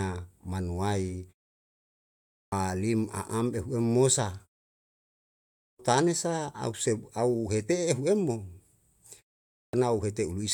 manuwae walim a'am ehu em mosa tane sa au se au hete ehu em mo na u hete u lisa